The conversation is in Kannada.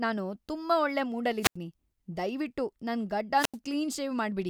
ನಾನು ತುಂಬಾ ಒಳ್ಳೆ ಮೂಡಲ್ಲಿದೀನಿ. ದಯ್ವಿಟ್ಟು ನನ್ ಗಡ್ಡನೂ ಕ್ಲೀನ್ ಶೇವ್ ಮಾಡ್ಬಿಡಿ.